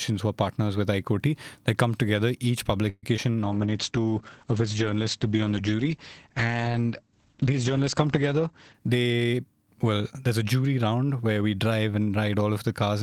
who are partners with ICOTY. They come together. Each publication nominates two of its journalists to be on the jury. And these journalists come together. They well, there's a jury round where we drive and ride all of the cars